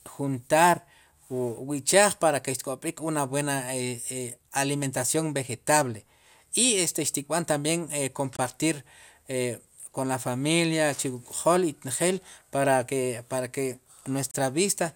juntar wu ichaa para ke xtk'ob'ik una buena e una buena alimentación vegetable i xtkb'an tambien kompartir kon la familia xtkyaa chu wuk k'jol para, ke nuestra vida